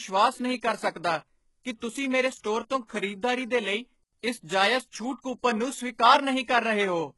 ਵਿਸ਼ਵਾਸ ਨਹੀਂ ਕਰ ਸਕਦਾ ਕਿ ਤੁਸੀਂ ਮੇਰੇ ਸਟੋਰ ਤੋਂ ਖ਼ਰੀਦਦਾਰੀ ਦੇ ਲਈ ਇਸ ਜਾਇਜ਼ ਛੂਟ ਕੂਪਨ ਨੂੰ ਸਵੀਕਾਰ ਨਹੀਂ ਕਰ ਰਹੇ ਹੋ।